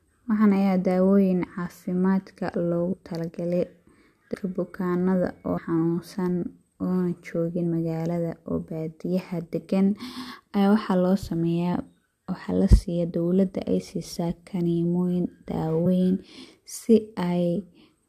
Waxan ayaa dawoyiin cafimadkaa logu talagalee dadka bukanada o xanunsan ona jogiin magalad,o badiyahaa dagan ayaa waxaa lo sameyaa, waxaa lasiyaa dowlada ee sisaa kanimoyiin, dawoyiin si eey